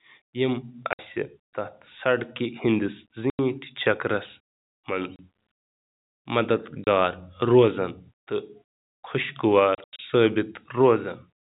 پَزِ پُرکٔشش مقامات۔